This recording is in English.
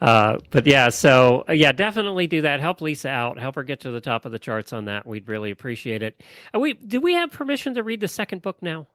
uh, but yeah, so uh, yeah, definitely do that. Help Lisa out. Help her get to the top of the charts on that. We'd really appreciate it. Are uh, we do we have permission to read the second book now?